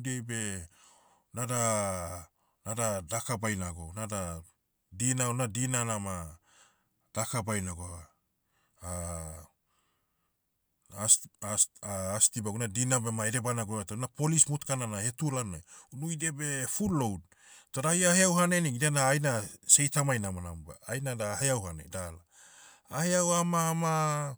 beh, nada- nada daka baina go, nada, dina- una dina nama, daka baina go ah, ast- ast- asdibagu na dina bema ede baina gwauraia toh na police motukana na hetu lalnai, unu idia beh, full load. Toda ai aheau hanai neg idiana aina, seitamai namonam ba ainada aheau hanai dala. Aheau ama ama,